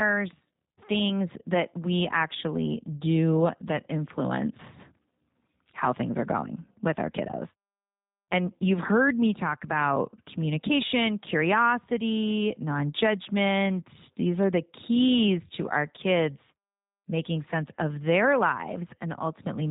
there's things that we actually do that influence how things are going with our kiddos. And you've heard me talk about communication, curiosity, non judgment. These are the keys to our kids making sense of their lives and ultimately